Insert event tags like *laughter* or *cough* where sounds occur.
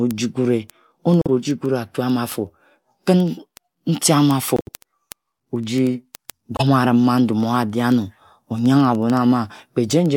Okiyen se oyebhambinghe oki joe. Kpe nkae-owa or *unintelligible* ndum owa na akpi